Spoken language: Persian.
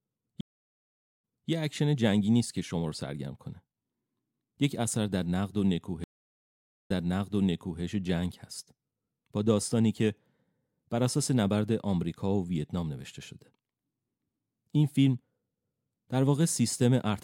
یه اکشن جنگی نیست که شما رو سرگرم کنه. یک اثر در نقد و نکوهش جنگ هست. با داستانی که بر اساس نبرد آمریکا و ویتنام نوشته شده. این فیلم در واقع سیستم ارتش